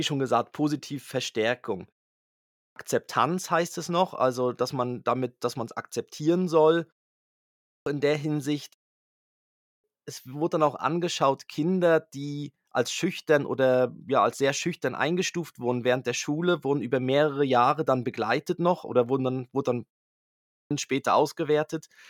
schon gesagt, positiv Verstärkung. Akzeptanz heißt es noch, also dass man damit, dass man es akzeptieren soll. in der Hinsicht, es wurde dann auch angeschaut, Kinder, die als schüchtern oder ja als sehr schüchtern eingestuft wurden während der Schule, wurden über mehrere Jahre dann begleitet noch oder wurden dann, wurde dann später ausgewertet.